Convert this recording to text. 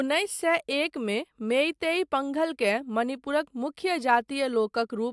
उन्नैस सए एकमे, मेईतेई पंघलकेँ मणिपुरक मुख्य जातीय लोकक